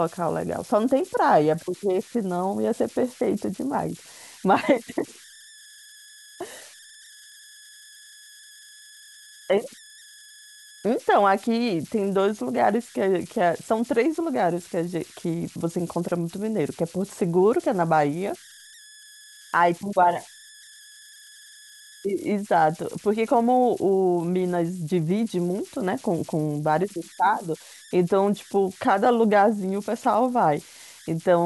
local legal. Só não tem praia, porque senão ia ser perfeito demais. Mas Então, aqui tem dois lugares que, é- que é- são três lugares que, a ge- que você encontra muito mineiro, que é Porto Seguro, que é na Bahia, aí tem e- Exato, porque como o Minas divide muito, né, com, com vários estados, então, tipo, cada lugarzinho o pessoal vai. Então,